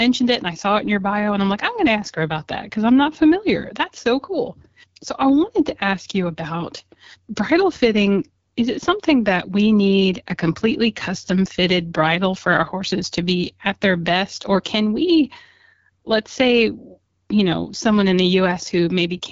mentioned it and I saw it in your bio and I'm like I'm going to ask her about that cuz I'm not familiar. That's so cool. So I wanted to ask you about bridle fitting. Is it something that we need a completely custom fitted bridle for our horses to be at their best? Or can we, let's say, you know, someone in the US who maybe